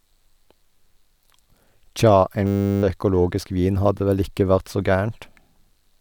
- Tja, en økologisk vin hadde vel ikke vært så gærent.